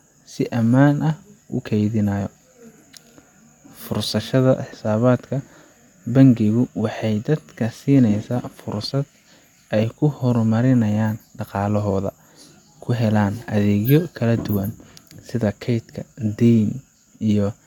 si amaan ah ugu keydinayo. Furashada xisaabta bangigu waxay dadka siinaysaa fursad ay ku horumarinayaan dhaqaalahooda, ku helaan adeegyo kala duwan sida kayd, deyn, iyo